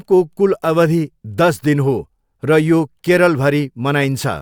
कुल अवधि दस दिन हो र यो केरलभरि मनाइन्छ।